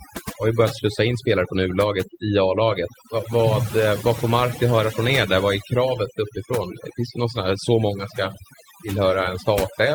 har ju börjat slussa in spelare från U-laget i A-laget. Vad, vad, mm. Eh, vad får Marti höra från er där? Vad är kravet uppifrån? Finns det någon sån här, så många ska tillhöra en startelva